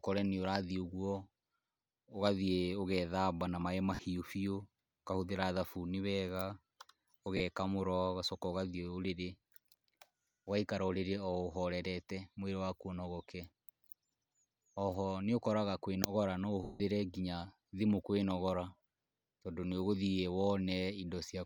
noũkore nĩũrathiĩ ũguo ũgethamba na maaĩ mahiũ biũ ũkahũthĩra thabuni wega, ũgekamũra ũgacoka ũgathiĩ ũrĩrĩ, ũgaikara ũrĩrĩ o ũhorerete mũĩrĩ waku, oho nĩũkoraga kũĩnogora, no ũhũthĩre nginya thimũ kũĩnogora tondũ nĩũgũthie wone indo cia